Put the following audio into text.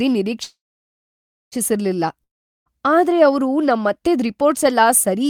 ನಿರೀಕ್ಷಿಸಿರ್ಲಿಲ್ಲ. ಆದ್ರೆ ಅವ್ರು ನಮ್ಮತ್ತೆದ್‌ ರಿಪೋರ್ಟ್ಸೆಲ್ಲ